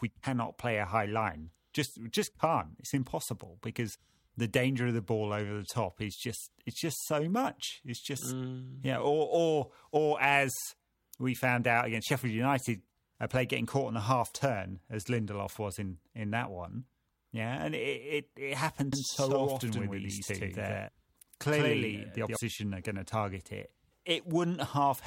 we cannot play a high line. Just just can't. It's impossible because the danger of the ball over the top is just it's just so much. It's just mm. yeah. Or or or as we found out against Sheffield United, a play getting caught on a half turn as Lindelof was in in that one. Yeah, and it, it, it happens so often with these two that clearly the opposition are going to target it it wouldn't half